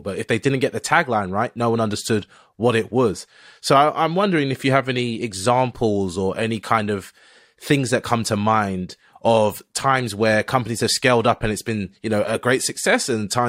but if they didn't get the tagline right, no one understood what it was. So I, I'm wondering if you have any examples or any kind of things that come to mind of times where companies have scaled up and it's been, you know, a great success and times